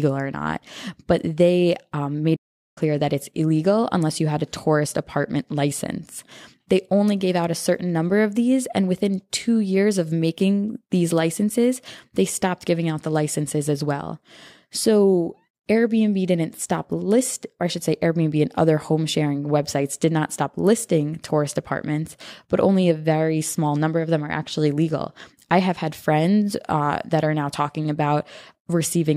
or not, but they um, made clear that it's illegal unless you had a tourist apartment license. They only gave out a certain number of these. And within two years of making these licenses, they stopped giving out the licenses as well. So Airbnb didn't stop list, or I should say Airbnb and other home sharing websites did not stop listing tourist apartments, but only a very small number of them are actually legal. I have had friends uh, that are now talking about receiving